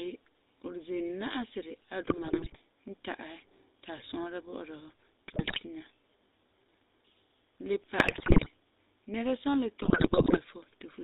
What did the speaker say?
fu ziim na'aseri a duma mɛ n ta'asɛ ti a sɔsera bɔ'ɔra fu ti fu sina la. Le pa'asɛ, nɛra san le tɔgera bɔ'ɔra fu ti fu